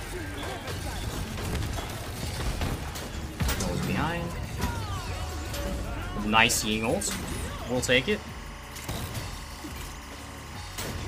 seeing We'll take it.